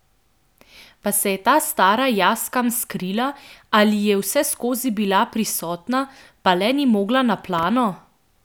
Pa se je ta stara jaz kam skrila ali je vseskozi bila prisotna, pa le ni mogla na plano?